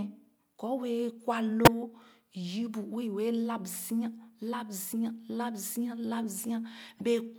kɔ o wɛɛ kwa loo i yii beeue i wɛɛ lap zia lap zua lap zia lap zia bee